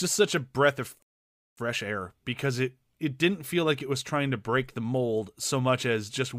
just such a breath of fresh air because it it didn't feel like it was trying to break the mold so much as just